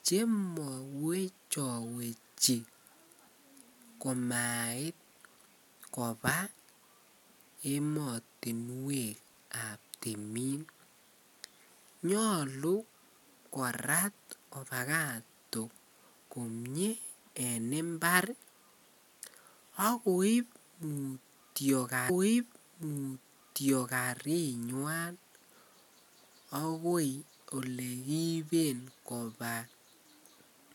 chemawechawechi komait Koba ematunwek ab temik nyalu koraa avocado konyi en imbar akoib mutyo karinywa akoi olekiiben Koba